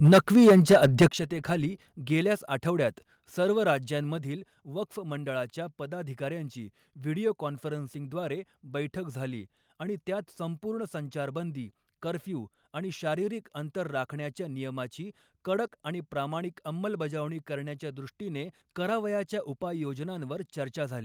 नकवी यांच्या अध्यक्षतेखाली गेल्याच आठवड्यात सर्व राज्यांमधील वक़्फ़ मंडळांच्या पदाधिकाऱ्यांची व्हिडिओ कॉन्फरन्सिंगद्वारे बैठक झाली आणि त्यात संपूर्ण संचारबंदी, कर्फ्यू आणि शारीरिक अंतर राखण्याच्या नियमाची कडक आणि प्रामाणिक अंमलबजावणी करण्याच्या दृष्टीने करावयाच्या उपाययोजनांवर चर्चा झाली.